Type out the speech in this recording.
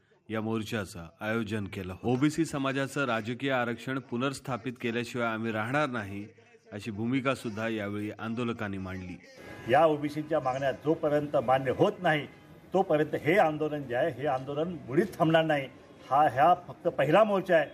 या मोर्चाचं आयोजन केलं ओबीसी समाजाचं राजकीय आरक्षण पुनर्स्थापित केल्याशिवाय आम्ही राहणार नाही अशी भूमिका सुद्धा यावेळी आंदोलकांनी मांडली या ओबीसीच्या मागण्या जोपर्यंत मान्य होत नाही तोपर्यंत हे आंदोलन जे आहे हे आंदोलन बुडीत थांबणार नाही हा ह्या फक्त पहिला मोर्चा आहे